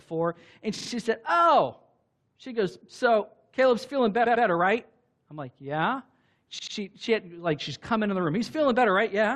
before. And she said, Oh, she goes, So Caleb's feeling better, right? I'm like, Yeah. She, she had, like, she's coming in the room. He's feeling better, right? Yeah.